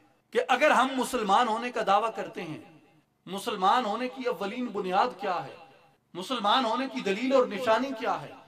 کہ اگر ہم مسلمان ہونے کا دعویٰ کرتے ہیں مسلمان ہونے کی اولین بنیاد کیا ہے مسلمان ہونے کی دلیل اور نشانی کیا ہے